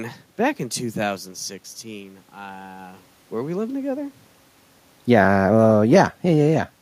back in 2016, uh, were we living together? Yeah, uh, yeah, yeah, yeah, yeah.